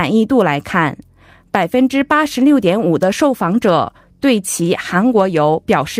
满意度来看，百分之八十六点五的受访者对其韩国游表示